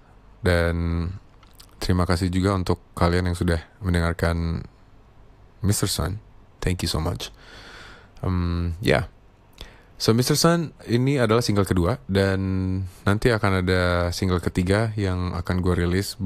dan terima kasih juga untuk kalian yang sudah mendengarkan Mr. Sun. Thank you so much. Um, ya. Yeah. So Mr. Sun ini adalah single kedua dan nanti akan ada single ketiga yang akan gue rilis